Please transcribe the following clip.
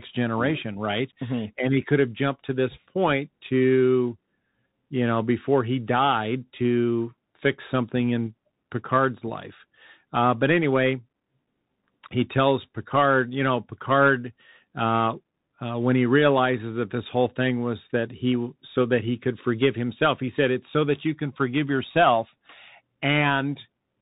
next hmm. generation, right? Mm-hmm. And he could have jumped to this point to, you know, before he died to fix something in Picard's life. Uh, but anyway, he tells Picard, you know, Picard, uh, uh, when he realizes that this whole thing was that he, so that he could forgive himself, he said, It's so that you can forgive yourself. And